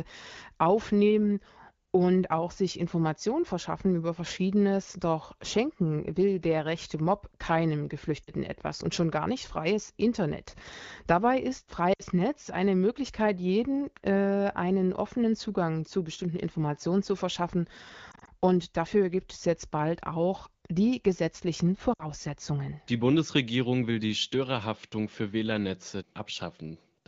aufnehmen und auch sich Informationen verschaffen über Verschiedenes, doch schenken will der rechte Mob keinem Geflüchteten etwas und schon gar nicht freies Internet. Dabei ist freies Netz eine Möglichkeit, jeden äh, einen offenen Zugang zu bestimmten Informationen zu verschaffen und dafür gibt es jetzt bald auch die gesetzlichen Voraussetzungen. Die Bundesregierung will die Störerhaftung für WLAN-Netze abschaffen.